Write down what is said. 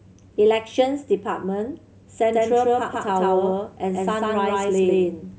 Elections Department Central Park Tower and Sunrise Lane